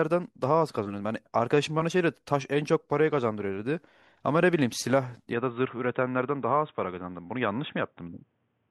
daha az kazanıyordum. Yani arkadaşım bana şey dedi, taş en çok parayı kazandırıyor dedi. Ama ne bileyim silah ya da zırh üretenlerden daha az para kazandım. Bunu yanlış mı yaptım?